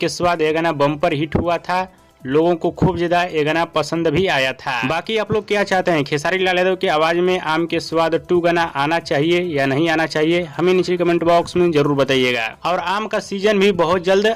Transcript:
के स्वाद यह गाना बम्पर हिट हुआ था लोगों को खूब ज्यादा ये गाना पसंद भी आया था बाकी आप लोग क्या चाहते हैं खेसारी लाल यादव की आवाज में आम के स्वाद टू गाना आना चाहिए या नहीं आना चाहिए हमें नीचे कमेंट बॉक्स में जरूर बताइएगा और आम का सीजन भी बहुत जल्द